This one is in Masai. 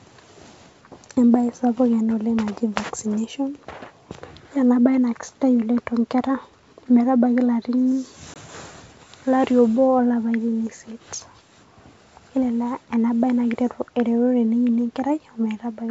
Ebae sapuk ena naji vaccination Yielo ena bae na kesidai oleng' too Nkera metabaki ilarin, Lari obo Olopaitin isiet, ore ena bae naa keiteru teneini Enkerai ometabaki